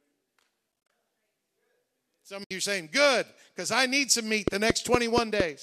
Some of you saying, good because I need some meat the next 21 days.